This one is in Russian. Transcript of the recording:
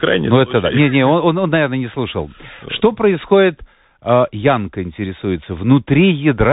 крайний ну, случай. Это, Не, не, он, он, он, наверное, не слушал. Э. Что происходит, э, Янка интересуется, внутри ядра